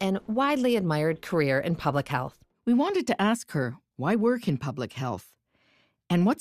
and widely admired career in public health. We wanted to ask her why work in public health and what's